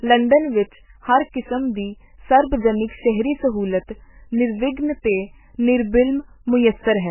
London ਵਿਚ ਹਰ ਕਿਸਮ ਦੀ ਸਰਬ-ਜਨਿਕ ਸ਼ਹਿਰੀ ਸਹੂਲਤ ਨਿਰਵਿਘਨ ਤੇ ਨਿਰਬਿਲਮ ਮੁਯੱਸਰ